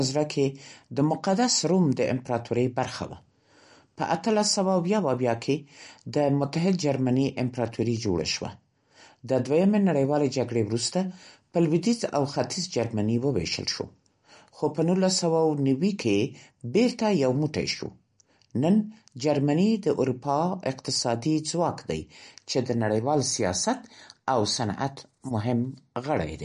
زړه کې د مقدس روم د امپراتورۍ برخه وه. په اتلس سوه او یو اویا کې د متحد جرمني امپراتوري جوړه شوه. د دویمې نړیوالې جګړې وروسته، په لوېدیځ او ختیځ جرمني ووېشل شو، خو په نولس سوه او نوي کې بېرته یو موټی شو. نن جرمني د اروپا اقتصادي ځواک دی، چې د نړیوال سیاست او صنعت مهم غړی